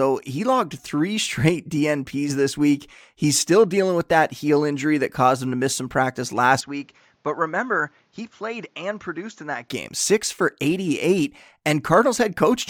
so he logged three straight DNPs this week. He's still dealing with that heel injury that caused him to miss some practice last week. But remember, he played and produced in that game, six for 88. And Cardinals head coach